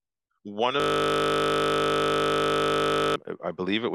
One of I believe it was